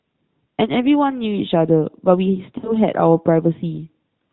and everyone knew each other but we still had our privacy